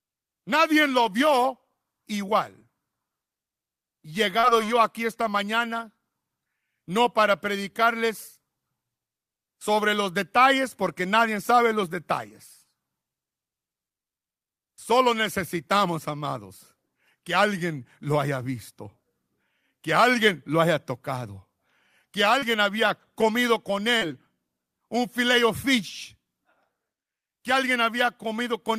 Nadie lo vio igual llegado yo aquí esta mañana, no para predicarles sobre los detalles, porque nadie sabe los detalles. Solo necesitamos, amados, que alguien lo haya visto, que alguien lo haya tocado, que alguien había comido con él un fileo fish, que alguien había comido con